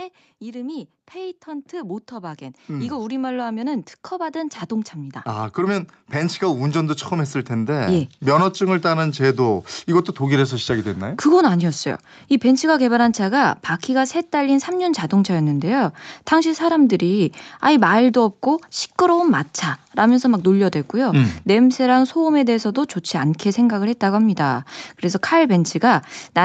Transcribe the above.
이름이 페이턴트 모터바겐. 음. 이거 우리말로 하면은 특허받은 자동차입니다. 아, 그러면 벤츠가 운전도 처음 했을 텐데 예. 면허증을 따는 제도 이것도 독일에서 시작이 됐나요? 그건 아니었어요. 이 벤츠가 개발한 차가 바퀴가 셋 달린 3륜 자동차였는데요. 당시 사람들이 아이 말도 없고 시끄러운 마차 라면서 막 놀려대고요. 음. 냄새랑 소음에 대해서도 좋지 않게 생각을 했다고 합니다. 그래서 칼 벤츠가 나